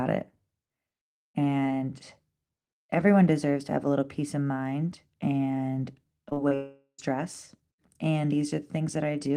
it. And everyone deserves to have a little peace of mind and a way distress. And these are the things that I do